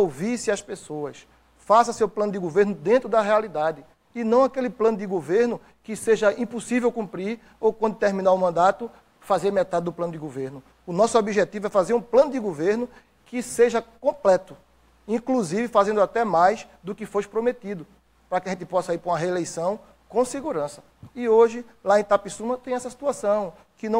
ouvisse as pessoas. Faça seu plano de governo dentro da realidade e não aquele plano de governo que seja impossível cumprir ou, quando terminar o mandato, fazer metade do plano de governo. O nosso objetivo é fazer um plano de governo que seja completo, inclusive fazendo até mais do que foi prometido, para que a gente possa ir para uma reeleição com segurança. E hoje, lá em Itapissuma, tem essa situação, que não